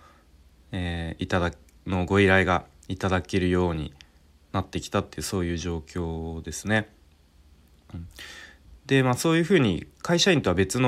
えー、いただのご依頼がいただけるようになってきたっていうそういう状況ですね。うんで、まあ、そういうふうに会社員とは別